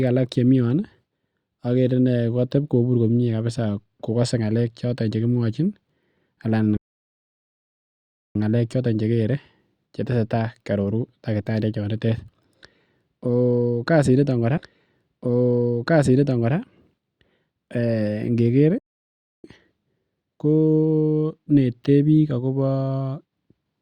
alak chemi Yoon ko katebkobur en yoon kabisa komie kokase ng'alek choton chekimwachin anan ng'alek choton chekere anan chetesetai kiaroru takitarisiek chonitet kasit niton kora ngeker ih inete bik akobo